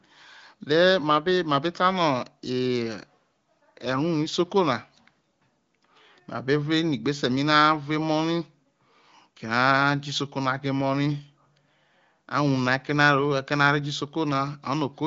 tha ma be ma bi ta ho e erunu isoko na ma be rue inu gbe ese mi na no ave emo n emi ri a wunea eke no a ro je isoko na orono ko